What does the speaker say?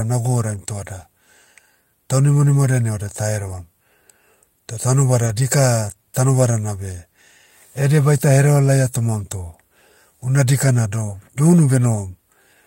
na gouraim toh vada, taunimanima dainai vada ta herevam. Toh tanobada dika, tanobadana beh, ede baita hereva laia tomam toh, una dika na doh- dounu benohom.